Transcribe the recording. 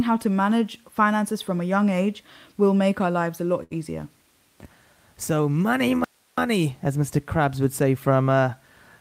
how to manage finances from a young age will make our lives a lot easier. So, money, money, money, as Mr. Krabs would say from uh,